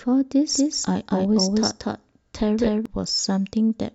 this I always thought tarot was something that